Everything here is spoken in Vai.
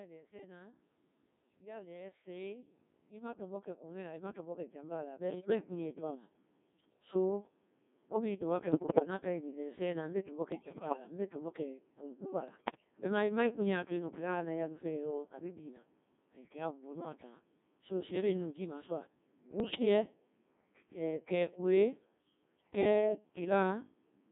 lɛɛ sɛɛ naã, ya lɛɛ sɛɛe i ma tɔmbɔ kɛ kɔŋɛ la, i ma tɔmbɔ kɛ jambáa la bema i mai kúnyɛɛ i toa a ma. So ko bhii to wa kɛ ŋ kuŋndɔ, na tae ni lɛɛ sɛɛ naã mbe tɔmbɔ kɛ jambáa la mbe tɔmbɔ kɛ kɔŋ kuŋmba la, bɛmaã i mai kunyɛ a toe nu keláa a nae anu fɛe lɔɔ a bee bii na kɛ a bɔnu a táa. so suɛ mɛɛ nunu jiimasɔa, gúsuɛ, kɛɛkuoe. kɛɛ keláa